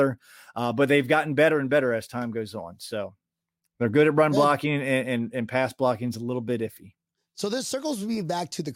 Uh, but they've gotten better and better as time goes on. So they're good at run blocking and and, and pass blocking is a little bit iffy. So this circles me back to the